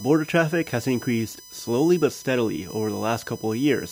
border traffic has increased slowly but steadily over the last couple of years